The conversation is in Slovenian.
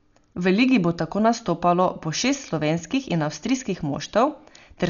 V ligi bo tako nastopalo po šest slovenskih in avstrijskih moštev ter